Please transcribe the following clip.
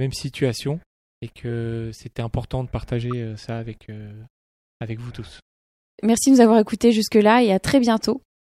même situation et que c'était important de partager euh, ça avec, euh, avec vous tous. Merci de nous avoir écoutés jusque-là et à très bientôt